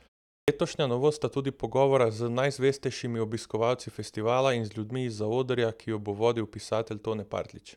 Letošnja novost sta tudi pogovora z najzvestejšimi obiskovalci festivala in z ljudmi iz zaodrja, ki ju bo vodil pisatelj Tone Partljič.